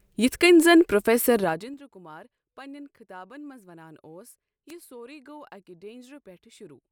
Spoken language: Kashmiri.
یِتھ کٕنۍ زن پرٛوفیسر راجِنٛدر کُمار پنٛنٮ۪ن خطابن منٛز وَنان اوس، یہِ سورُے گوٚو اَکہِ ڈینٛجرِ پٮ۪ٹھٕ شُروٗع۔